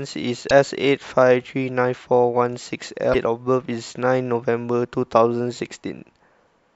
is S eight five three nine four one six L date of birth is nine November two thousand sixteen